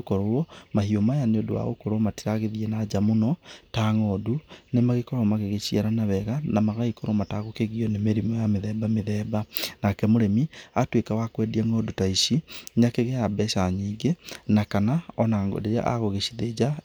nĩgũkorwo mahĩũ maya niũndũ wa gũkorwo matiragĩthiĩ na nja mũno ta ng'ondu ni magĩkoragwo magĩciarana wega na magagĩkorwo matekũgiywo nĩ mĩrimũ ya mĩthemba mĩthemba. Nake mũrĩmi atuĩka wa kwendia ng'ondu ta ici nĩ akĩgĩyaga mbeca nyingĩ na kana ona rĩrĩa egũgĩcithinja